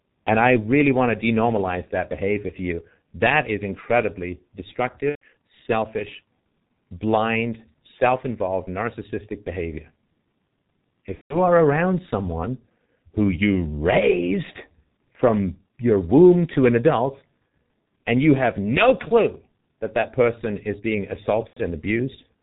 And I really want to denormalize that behavior for you that is incredibly destructive, selfish, blind, self involved, narcissistic behavior. If are around someone who you raised from your womb to an adult and you have no clue that that person is being assaulted and abused,